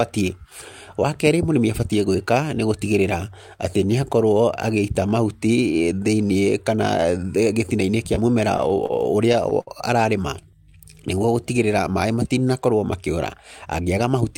gũtabatiĩ. Wa kerĩ, mũrĩmi abatiĩ gwĩka, nĩ gũtigĩrĩra atĩ nĩ akorwo agĩita mahuti thĩiniĩ kana gĩtina-inĩ kĩa mũmera ũrĩa ararĩma. Nĩguo gũtigĩrĩra maĩ matinakorwo makĩũra. Angĩaga mahuti,